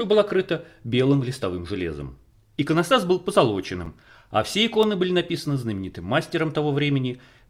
была крыта белым листовым железом. Иконостас был позолоченным, а все иконы были написаны знаменитым мастером того времени